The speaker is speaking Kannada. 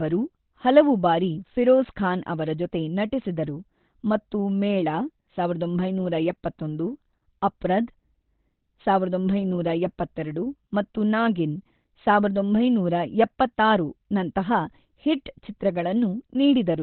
ಅವರು ಹಲವು ಬಾರಿ ಫಿರೋಜ್ ಖಾನ್ ಅವರ ಜೊತೆ ನಟಿಸಿದರು ಮತ್ತು ಮೇಳ (ಸಾವಿರದ ಒಂಬೈನೂರ ಎಪ್ಪತ್ತೊಂದು), ಅಪ್ರದ್ (ಸಾವಿರದ ಒಂಬೈನೂರ ಎಪ್ಪತ್ತೆರಡು) ಮತ್ತು ನಾಗಿನ್ (ಸಾವಿರದ ಒಂಬೈನೂರ ಎಪ್ಪತ್ತ್ನಾರು) ನಂತಹ ಹಿಟ್‌ ಚಿತ್ರಗಳನ್ನು ನೀಡಿದರು.